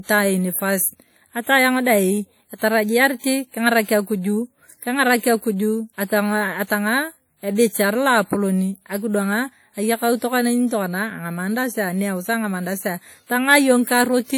ta university ata ayong’o aai etarajiarit keng’araki akuju keng’araki akuju atang’aa ebirehar loapoloni akidwang ayakau nitokona ang’amandazia, niewusaya ayong ng’amandazia tang’aa yong ng’ika rotini,